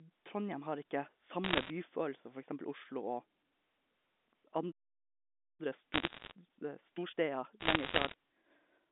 Trondhjem har ikke samme byfølelse som for eksempel Oslo og andre stos storsteder lenger sør